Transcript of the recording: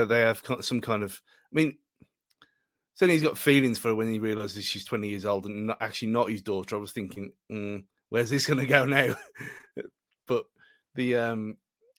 they have some kind of. I mean, certainly he's got feelings for her when he realizes she's 20 years old and not, actually not his daughter. I was thinking, mm, where's this going to go now? but the um